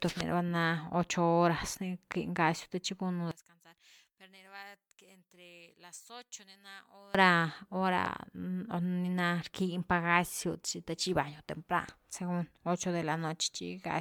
rniraba ni na ocho horas, ni rquiñ gasiu the chi gunu descansar per rniraba entre las ocho ni na hora-hora niná rquiñ pa gasiu the chi gibañu tempran según, ocho de la noche chi